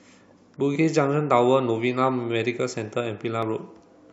Bugis Junction Tower Novena Medical Centre and Pillai Road